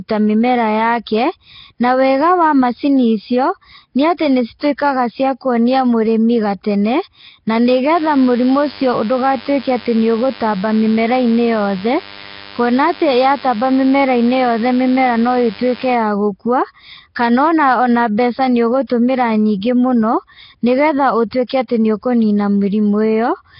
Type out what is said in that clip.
mĩmera yake, na wega wa macini icio, nĩatĩ nĩcitwĩkaga cia kuonia mũrĩmi gatene, na nĩgetha mũrimũ ũcio ndũgatwĩke atĩ nĩũgũtamba mĩmera-inĩ yothe, kuona atĩ yatamba mĩmera-inĩ yothe mĩmera noĩtwĩke ya gũkua, kanona ona mbeca nĩũtũmĩra nyingĩ mũno, nĩgetha ũtwĩke atĩ nĩũkũnina mũrimũ ĩyo,